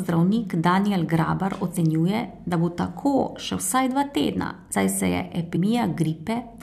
zdravnik Danijel Grabar ocenjuje, da bo tako še vsaj dva tedna, saj se je epidemija gripe